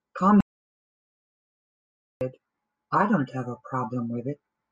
Commenting stated, I don't have a problem with it.